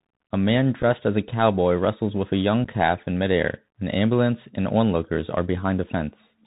A man dressed as a cowboy wrestles with a young calf in midair an ambulance and onlookers are behind a fence